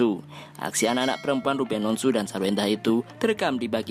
Aksi anak-anak perempuan Ruben Onsu dan Sarwenda itu terekam dibagikan